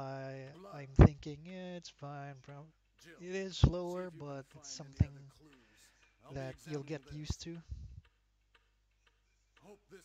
why Blood. I'm thinking yeah, it's fine. It is slower, but it's something that you'll get used to. Hope this